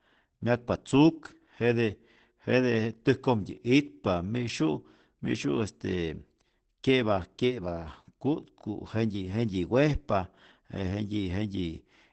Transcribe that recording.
myakpa tzuk, jete jete täjkojmtyi itpa, mi'syu' mi'syu' este kye'pa kye'pa ku'tku, jentyi jentyi wejpa, je jentyi jentyi